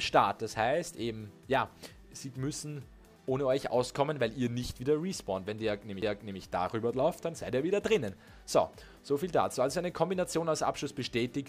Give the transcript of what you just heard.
Start. Das heißt eben, ja, sie müssen ohne euch auskommen, weil ihr nicht wieder respawnt. Wenn der nämlich darüber läuft, dann seid ihr wieder drinnen. So, so viel dazu. Also eine Kombination aus Abschuss bestätigt